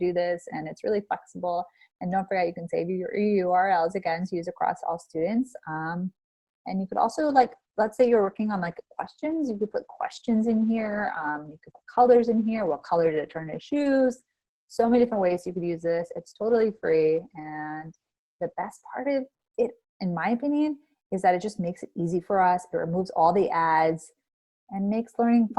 do this, and it's really flexible. And don't forget, you can save your URLs again to use across all students. Um, and you could also like let's say you're working on like questions you could put questions in here um, you could put colors in here what color did it turn to shoes so many different ways you could use this it's totally free and the best part of it in my opinion is that it just makes it easy for us it removes all the ads and makes learning